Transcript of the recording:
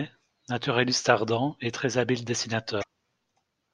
naturaliste ardent et très habile dessinateur.